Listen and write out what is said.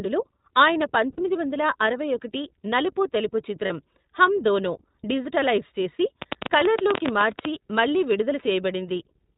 ఆయన పంతొమ్మిది వందల అరవై ఒకటి నలుపు తెలుపు చిత్రం హమ్ దోనో డిజిటలైజ్ చేసి, కలర్లోకి మార్చి, మళ్ళీ విడుదల చేయబడింది.